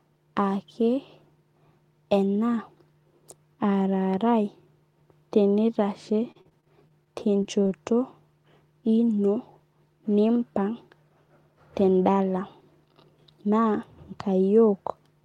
ake ena ararai naa tenitashe tenchoto ino nimpang' tedala. Naa inkayiok